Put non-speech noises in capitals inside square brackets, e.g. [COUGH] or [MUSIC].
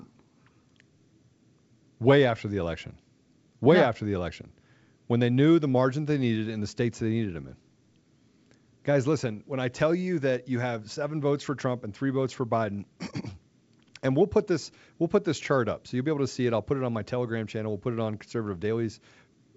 Way after the election. Way yeah. after the election when they knew the margin they needed in the states they needed them in. Guys, listen, when I tell you that you have seven votes for Trump and three votes for Biden, [CLEARS THROAT] and we'll put this we'll put this chart up so you'll be able to see it. I'll put it on my Telegram channel. We'll put it on Conservative Daily's